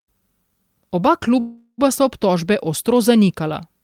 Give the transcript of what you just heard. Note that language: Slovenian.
Oba kluba sta obtožbe ostro zanikala.